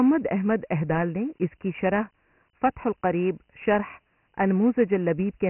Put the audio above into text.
محمد احمد اھدال نے اِس کی شرح فتح القریب شرح انموذج اللبیب کے